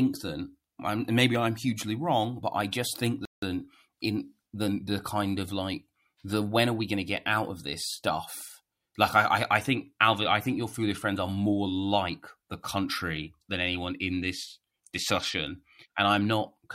that, I'm, maybe I'm hugely wrong, but I just think that in the, the kind of like, the when are we going to get out of this stuff like I, I think Ailbhe, I think your foolish friends are more like the country than anyone in this discussion and I'm not